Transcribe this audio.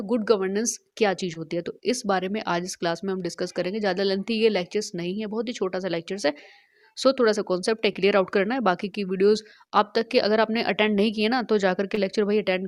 good governance क्या चीज़ होती है तो इस बारे में आज इस क्लास में हम डिस्कस करेंगे ज़्यादा लेंथी ये लेक्चर्स नहीं है बहुत ही छोटा सा लेक्चर्स है सो थोड़ा सा कॉन्सेप्ट है क्लियर आउट करना है बाकी की वीडियोज़ अब तक के अगर आपने अटेंड नहीं किए ना तो जाकर के लेक्चर भाई अटेंड